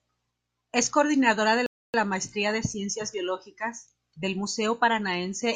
Es coordinadora de la Maestría de ciencias biológicas, del Museo Paranaense